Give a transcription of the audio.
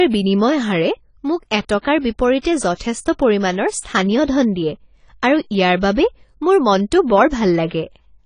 বিনিময় হাৰে মোক এটকাৰ বিপৰীতে যথেষ্ট পৰিমাণৰ স্থানীয় ধন দিয়ে আৰু ইয়াৰ বাবে মোৰ মনটো বৰ ভাল লাগে।